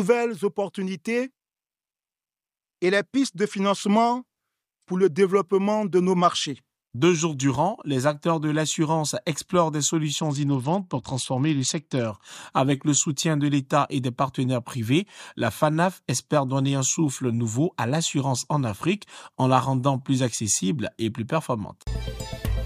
nouvelles opportunités et les pistes de financement pour le développement de nos marchés. Deux jours durant, les acteurs de l'assurance explorent des solutions innovantes pour transformer le secteur. Avec le soutien de l'État et des partenaires privés, la FANAF espère donner un souffle nouveau à l'assurance en Afrique en la rendant plus accessible et plus performante.